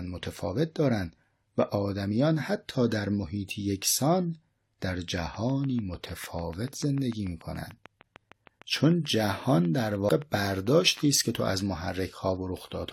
متفاوت دارند و آدمیان حتی در محیط یکسان در جهانی متفاوت زندگی میکنند چون جهان در واقع برداشتی است که تو از محرک ها و رخدادهای